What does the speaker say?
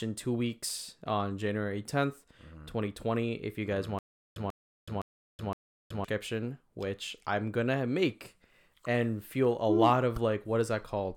in two weeks on January 10th mm-hmm. twenty twenty. If you guys mm-hmm. want description, which I'm gonna make and feel a lot of like what is that called?